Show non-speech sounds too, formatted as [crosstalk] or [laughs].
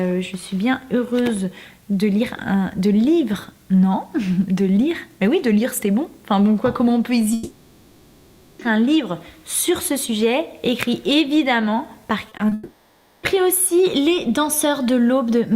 euh, je suis bien heureuse de lire un, de livre, non, [laughs] de lire, mais ben oui, de lire, c'était bon. Enfin bon, quoi, comment on peut hésiter un livre sur ce sujet, écrit évidemment par un pris aussi Les Danseurs de l'Aube de